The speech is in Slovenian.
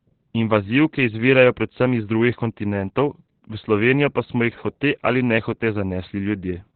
Invazivke izvirajo predvsem z drugih kontinentov, v Slovenijo pa smo jih hote ali nehote zanesli ljudje.